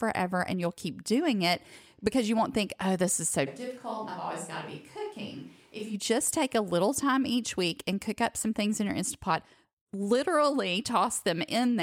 forever and you'll keep doing it because you won't think, oh, this is so difficult and I've always got to be cooking. If you just take a little time each week and cook up some things in your Instapot, literally toss them in